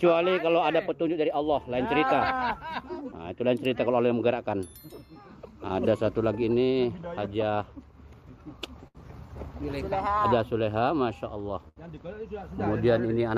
Kecuali kalau ada petunjuk dari Allah, lain cerita. Nah, itu lain cerita kalau Allah yang menggerakkan ada satu lagi ini Haja Haja Suleha Masya Allah kemudian ini